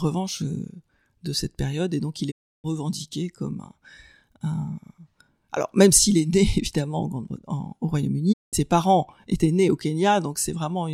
revanche de cette période, et donc il revendiqué comme un alors, même s'il est né, évidemment, au Royaume-Uni, ses parents étaient nés au Kenya, donc c'est vraiment